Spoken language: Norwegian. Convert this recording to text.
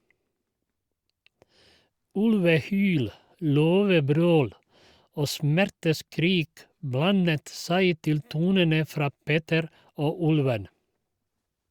Ulvehyl, løvebrøl og smerteskrik blandet seg til tonene fra "Peter og Ulven".